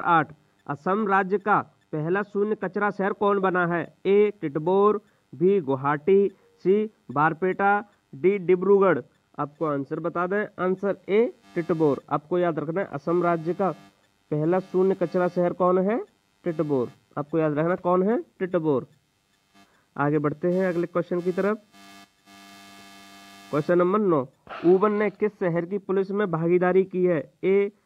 आठ असम राज्य का पहला शून्य कचरा शहर कौन बना है A Titabor B Guwahati C Barpeta D Dibrugarh आपको आंसर बता दें आंसर ए टिटबोर आपको याद रखना है असम राज्य का पहला शून्य कचरा शहर कौन है टिटबोर आपको याद रखना कौन है टिटबोर आगे बढ़ते हैं अगले क्वेश्चन की तरफ क्वेश्चन नंबर नौ ऊबन ने किस शहर की पुलिस में भागीदारी की है ए